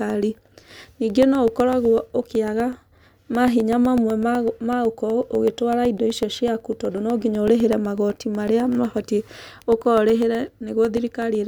Ningĩ no ũkoragwo ũkĩaga mahinya mamwe ma gũkorwo ũgĩtwara indo icio ciaku, tondũ no nginya ũrĩhĩre magoti marĩa mabatiĩ gũkorwo ũrĩhĩre nĩguo thirikari